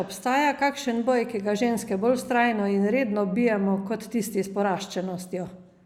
obstaja kakšen boj, ki ga ženske bolj vztrajno in redno bijemo, kot tisti s poraščenostjo?